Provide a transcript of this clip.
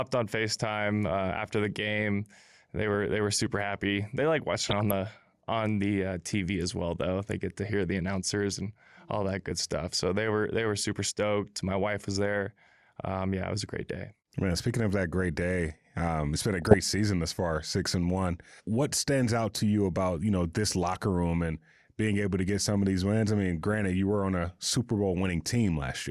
hopped on FaceTime uh, after the game. They were they were super happy. They like watching on the on the uh, TV as well, though. They get to hear the announcers and all that good stuff. So they were they were super stoked. My wife was there um, yeah, it was a great day. Man, speaking of that great day, um, it's been a great season thus far, six and one. What stands out to you about you know this locker room and being able to get some of these wins? I mean, granted, you were on a Super Bowl winning team last